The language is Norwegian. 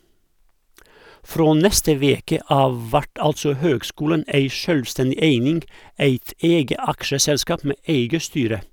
Frå neste veke av vert altså høgskulen ei sjølvstendig eining, eit eige aksjeselskap med eige styre.